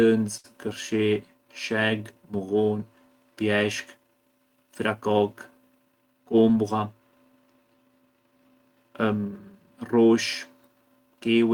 narënxë, kërshi, shegë, mullunë, pjeshkë, vrakokë, kumbulla, rrushë, kiwi.